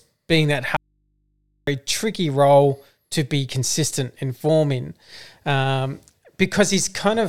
being that half very tricky role to be consistent and form in, um, because he's kind